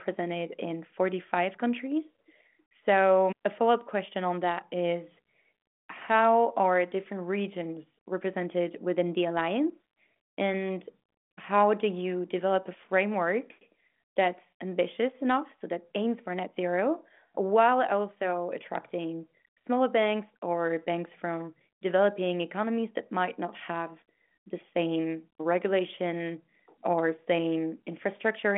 represented in 45 countries. So, a follow up question on that is how are different regions represented within the alliance? And how do you develop a framework that's ambitious enough so that aims for net zero while also attracting smaller banks or banks from developing economies that might not have the same regulation are saying infrastructure